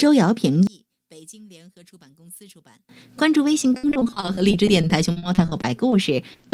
周瑶平译，北京联合出版公司出版。关注微信公众号和荔枝电台“熊猫太后”摆故事，